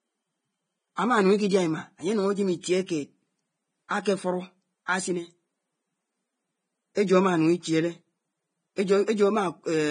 ámá nún iki diá imaa ányè núñ áyèm itiè kèd ákè furọ ásinè éjò ámá núñ ĩchièlè, éjò, éjò,